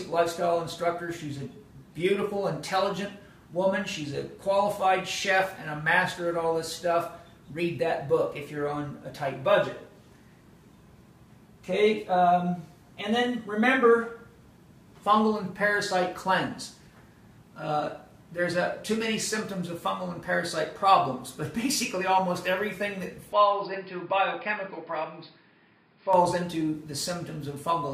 lifestyle instructors. She's a beautiful, intelligent woman. She's a qualified chef and a master at all this stuff. Read that book if you're on a tight budget. Okay, um, and then remember fungal and parasite cleanse. Uh, there's a, too many symptoms of fungal and parasite problems, but basically almost everything that falls into biochemical problems falls into the symptoms of fungal